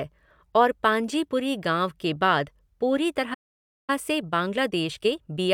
और पांजीपुरी गाँव के बाद पूरी तरह से बांग्लादेश के